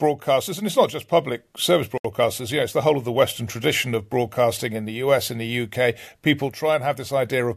broadcasters, and it's not just public service broadcasters, you know, it's the whole of the Western tradition of broadcasting in the US and the UK. People try and have this idea of